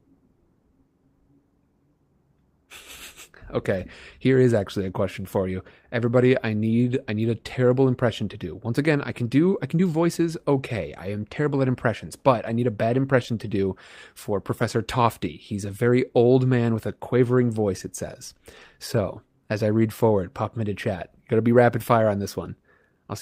Okay, here is actually a question for you. Everybody, I need I need a terrible impression to do. Once again, I can do I can do voices okay. I am terrible at impressions, but I need a bad impression to do for Professor Tofty. He's a very old man with a quavering voice, it says. So, as I read forward, pop him into chat. Gotta be rapid fire on this one. I'll see